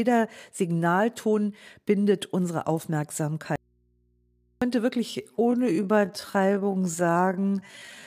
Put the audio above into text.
jeder Signalton bindet unsere Aufmerksamkeit. könnte wirklich ohne Übertreibung sagen,